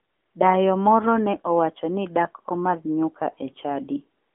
Dayo moro ne owacho ni dak omadh nyuka e chadi.